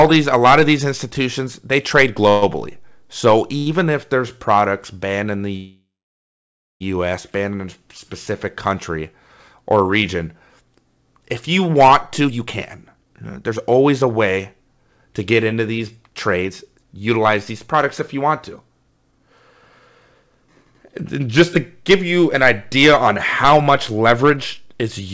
these a lot of these institutions they trade globally. So even if there's products banned in the US, banned in a specific country or region, if you want to, you can. There's always a way to get into these trades, utilize these products if you want to. Just to give you an idea on how much leverage is